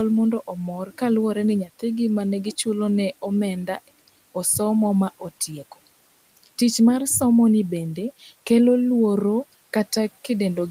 mondo omor kaluwore ni nyathigi ma negichulone omenda osomo ma otieko. Tich mar somoni bende kelo luoro kata kidendo